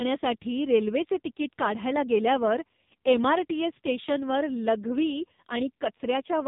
जाण्यासाठी रेल्वेचे तिकीट काढायला गेल्यावर एमआरटीएस स्टेशनवर लघवी आणि कचऱ्याच्या